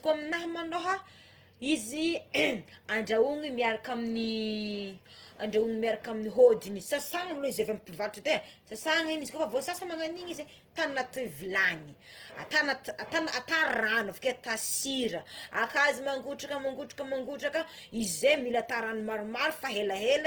ko amigna maloho izy andrahoina miaraka amigny andrahoina miaraka amigny hôdigny sasana aloha izy le avy amigny mpivarotra edé sasana izy ko refa voasasa magnagno igny izy ata anaty vilany ata anaty ata ata rano aveké ata sira aka azy mangotraka mangotraka mangotraka izy ze mila ata rano maromaro fa helahela